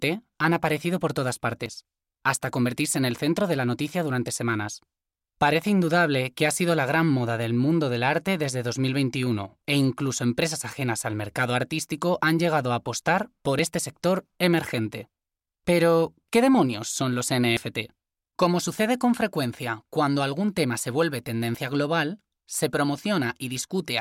han aparecido por todas partes, hasta convertirse en el centro de la noticia durante semanas. Parece indudable que ha sido la gran moda del mundo del arte desde 2021, e incluso empresas ajenas al mercado artístico han llegado a apostar por este sector emergente. Pero, ¿qué demonios son los NFT? Como sucede con frecuencia cuando algún tema se vuelve tendencia global, se promociona y discute